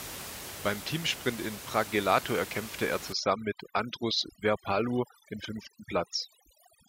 Beim Teamsprint in Pragelato erkämpfte er zusammen mit Andrus Veerpalu den fünften Platz.